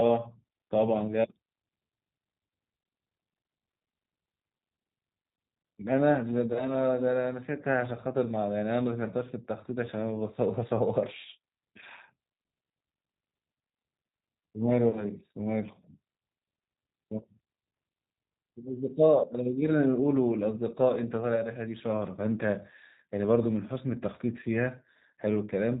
اه طبعا جاب انا لا ده انا ده انا نسيتها عشان خاطر مع يعني انا ما ذكرتهاش في التخطيط عشان انا ما بص- بصورش وماله يا ريس وماله الأصدقاء لو جينا نقولوا الأصدقاء أنت طالع الرحلة دي شهر فأنت يعني برضو من حسن التخطيط فيها حلو الكلام